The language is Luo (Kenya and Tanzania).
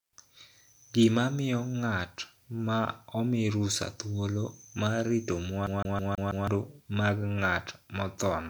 Gima miyo ng'at ma omi rusa thuolo mar rito mwandu mag ng'at mothono.